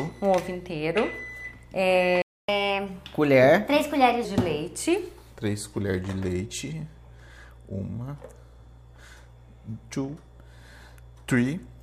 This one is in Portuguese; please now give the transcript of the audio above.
Um ovo inteiro. É... Colher. Três colheres de leite. Três colheres de leite. Uma. Two. Three.